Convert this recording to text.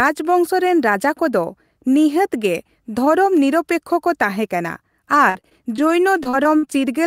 ᱨᱟᱡᱽᱵᱚᱝᱥᱚ ᱨᱮᱱ ᱨᱟᱡᱟ ᱠᱚᱫᱚ ᱱᱤᱦᱟᱹᱛ ᱜᱮ ᱫᱷᱚᱨᱚᱢ ᱱᱤᱨᱚᱯᱮᱠᱷᱚ ᱠᱚ ᱛᱟᱦᱮᱸᱠᱟᱱᱟ ᱟᱨ ᱡᱚᱹᱭᱱᱚ ᱫᱷᱚᱨᱚᱢ ᱪᱤᱨᱜᱟᱹᱞ